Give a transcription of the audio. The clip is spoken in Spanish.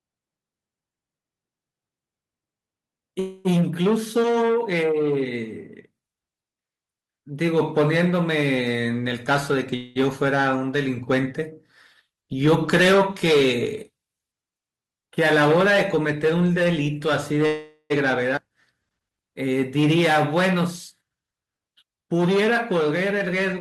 Incluso... eh, Digo, poniéndome en el caso de que yo fuera un delincuente, yo creo que, que a la hora de cometer un delito así de gravedad, eh, diría, bueno, s- pudiera correr el riesgo